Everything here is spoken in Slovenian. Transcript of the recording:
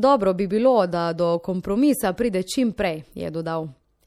Dobro bi bilo, da do kompromisa pride čim prej, je dodal.